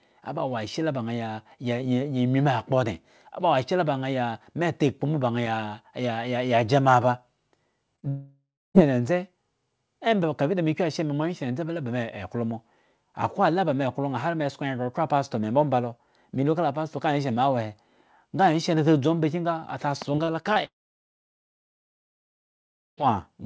aba wo ashela baŋha ya ya ŋyuŋme ya kpo odŋe aba wo ashe la baŋhaya meta kpu mbo ba ŋha ya yayaja me aba dzendze embaba ba kafii da me kyu ashe me moawyenshi dzendze la bame eklo mo akwe ala ba me klo ŋha hare me sko ŋhaghre okhro apasto me mbo omba lo, melu kala apasto ka awyenshe me awo he nga awyenshe lo dzu omba kyin nga sa kso nga la kai ŋha